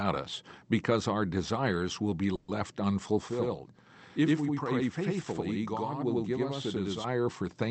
about us, because our desires will be left unfulfilled. If we pray faithfully, God will give us a desire for